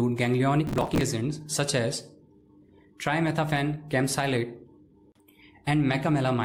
ganglionic blocking agents such as trimethaphan camsylate and mecamylamine.